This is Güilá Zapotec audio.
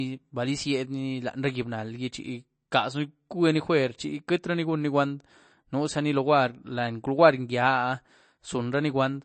balí ziední lany ra gyieb naal gí chi rcazën c'wuení jueer chi queityraní gwaní gwan. Nuzaní luguary lany luguary nguíia zunraní gwan,